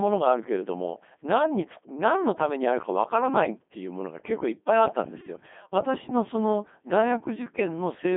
ものがあるけれども何につ何のためにあるかわからないっていうものが結構いっぱいあったんですよ。私のその大学受験の生